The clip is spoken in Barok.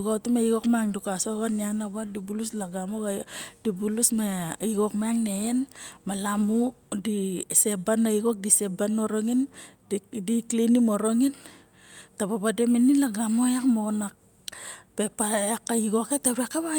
lukautim a xixok da kasoxo mongana kain kalep d bulus lagamo xa peper yak ka xixok ma